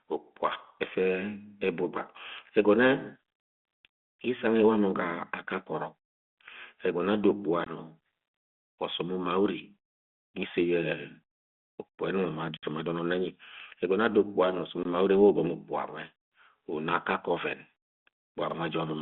okpuga ẹfẹ ẹbuba ẹgọnọ īsang inla mọ ga aka kọrọk ẹgọnọ ada okpuga osom uma une isẹ ye okpuga yẹ enung ema ọsọm ạdọn ọnnẹ ẹnyi, ẹgọnọ ada okpuga anyi osom, uma nwe yẹ ugọmọ okpuga nwẹ uma akakẹ ọvẹn okpuga nwẹ ja ọvẹn